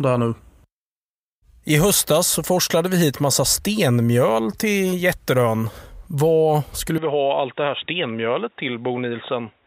det här nu. I höstas så forslade vi hit massa stenmjöl till Jätterön. Vad skulle vi ha allt det här stenmjölet till, Bo Nielsen?